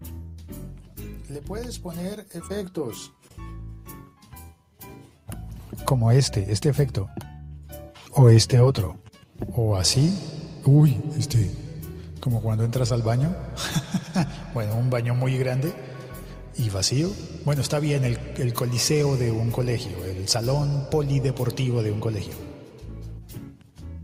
le puedes poner efectos. Como este, este efecto. O este otro. O así. Uy, este. Como cuando entras al baño. bueno, un baño muy grande y vacío. Bueno, está bien el, coliseo de un colegio, el salón polideportivo de un colegio.